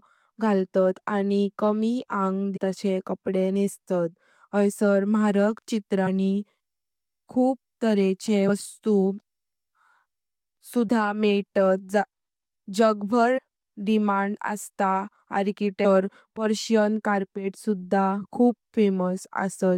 घालतात, आनी कमी आंगं तसंले कपडे न्हेतांत। हायसर म्हारक चित्र आनी खूप तरे तरेचे वस्तू सुधा मेईतांजे जगभर दमाद असात आर्किटेक्चरल। पर्शियन कार्पेटस सुधा खूब फेमस असात